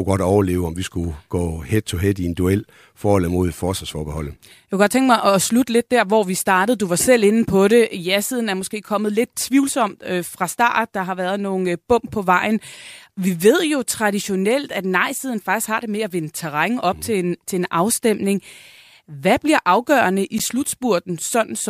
godt overleve, om vi skulle gå head-to-head i en duel for eller mod forsvarsforbeholdet. Jeg kunne godt tænke mig at slutte lidt der, hvor vi startede. Du var selv inde på det. Ja-siden er måske kommet lidt tvivlsomt øh, fra start. Der har været nogle øh, bump på vejen. Vi ved jo traditionelt, at nej-siden faktisk har det med at vinde terræn op mm. til, en, til en afstemning. Hvad bliver afgørende i slutspurten, sådan